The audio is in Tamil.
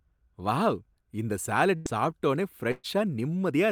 வாவ்! இந்த சாலட் சாப்பிட்டோனே ஃப்ரெஷ்ஷா, நிம்மதியா